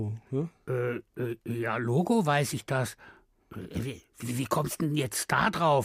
Ne? Äh, äh, ja, Logo weiß ich das. Äh, wie, wie, kommst du denn jetzt da drauf?